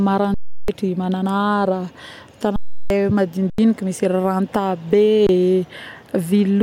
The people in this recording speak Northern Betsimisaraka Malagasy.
Maroantsetra, Magnanara, tagnana le madignidigniky misy: Rarantabe,